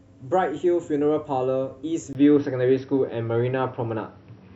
Bright Hill Funeral Parlour East View Secondary School and Marina Promenade